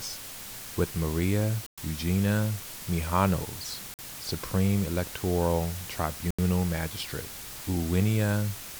with Maria Eugenia Mihanos, Supreme Electoral Tribunal Magistrate, Uwenia